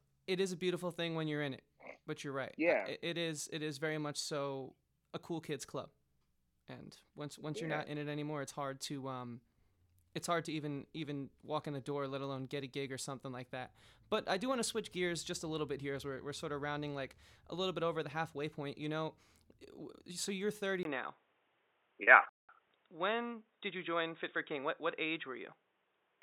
it is a beautiful thing when you're in it, but you're right. Yeah, it, it is. It is very much so a cool kids club, and once once yeah. you're not in it anymore, it's hard to um, it's hard to even even walk in the door, let alone get a gig or something like that. But I do want to switch gears just a little bit here as we're we're sort of rounding like a little bit over the halfway point. You know, so you're 30 now. Yeah. When did you join Fit for King? What what age were you?